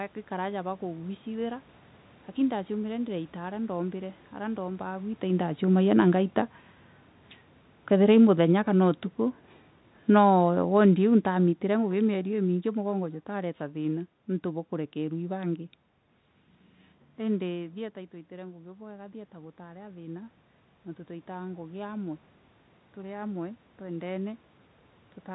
bagikara ta baûgwicithira lakini indaicûmirie ndaraire ara ndaûmbire a ndaûmbaa gwira kwethira mûthenya kana ûthûkû, no wondi iû nfamiire. Ngûgi mleri imiingi mûgongo jûrareta thiina nontû bwa kûrekerûa i bangi endi thieta i twaifire ngûgi bwega, thieta kûfaari a thirii nontû itwaitaa ngûgi amwe rûri amwe twenfene, rûtari